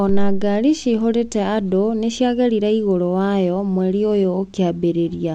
Ona gari ciihũrite andũ niciagerire igũrũ wayo mweri ũyũ ũkiambiriria.